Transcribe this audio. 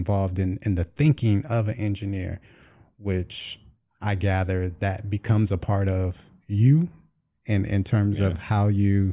involved in in the thinking of an engineer, which I gather that becomes a part of you in in terms yeah. of how you